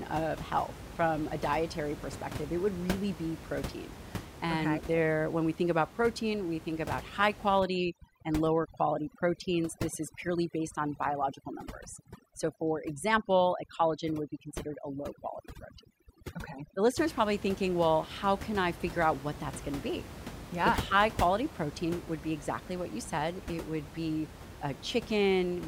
of health from a dietary perspective, it would really be protein. And okay. there, when we think about protein, we think about high quality and lower quality proteins. This is purely based on biological numbers. So, for example, a collagen would be considered a low quality protein. Okay. The listener's probably thinking, well, how can I figure out what that's going to be? Yeah. high quality protein would be exactly what you said. It would be a uh, chicken,